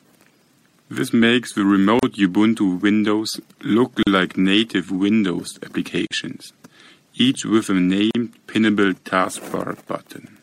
This makes the remote Ubuntu windows look like native Windows applications, each with a named pinnable taskbar button.